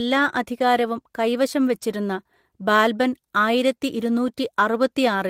എല്ലാ അധികാരവും കൈവശം വച്ചിരുന്ന ബാൽബൻ ആയിരത്തിഇരുന്നൂറ്റിഅറുപത്തിആറിൽ